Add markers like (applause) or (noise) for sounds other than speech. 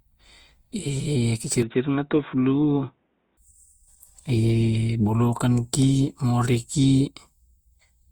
(hesitation) (unintelligible) tu flu (hesitation) bolokanki, moreki,